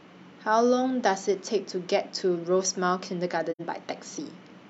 How Long Does IT Take to get to Rosemount Kindergarten By Taxi